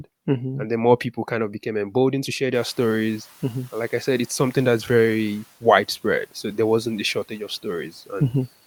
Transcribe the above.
Mm-hmm. And then more people kind of became emboldened to share their stories. Mm-hmm. like I said, it's something that's very widespread. So there wasn't a shortage of stories. And mm-hmm.